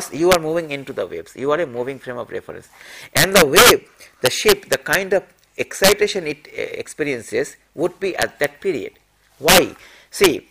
you are moving into the waves. You are a moving frame of reference. And the wave, the ship, the kind of excitation it uh, experiences would be at that period. Why? See,